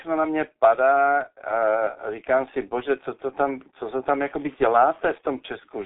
na mě padá a říkám si, bože, co to tam, co to tam jakoby děláte v tom Česku,